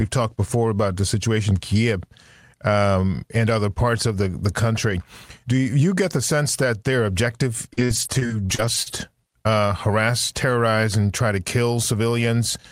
we've talked before about the situation in Kiev um, and other parts of the, the country. Do you get the sense that their objective is to just uh, harass, terrorize, and try to kill civilians?